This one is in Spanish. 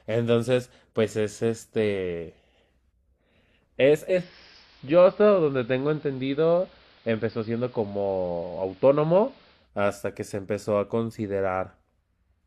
Entonces, pues es este. Es, es. Yo hasta donde tengo entendido, empezó siendo como autónomo hasta que se empezó a considerar